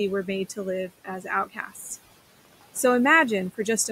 were made to live as outcasts. So imagine for just a